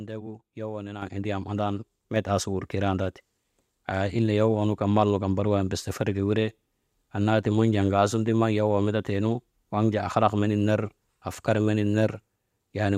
ndegunu, yowoo nenee waŋgu endi am andan met aasu wurkeerandaati, haa ile yowoo nu kan, mal nu kan barik waagin ta farga wire, annaa ti maŋ jaa ŋaasuŋun tiŋ met yowoo mindateenu, waŋ jaa halak menin ner, afkar menin ner yaanii